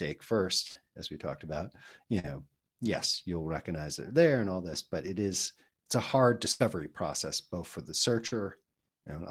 first, as we talked about, you know, yes, you'll recognize it there and all this, but it is it's a hard discovery process both for the searcher, and